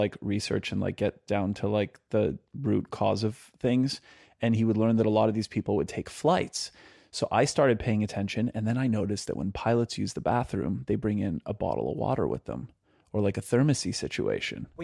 like research and like get down to like the root cause of things and he would learn that a lot of these people would take flights so i started paying attention and then i noticed that when pilots use the bathroom they bring in a bottle of water with them or like a thermosy situation wait